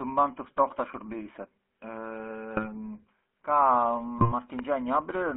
të mban të ftohtë këta shurbise, ka un marchingegnu abrënda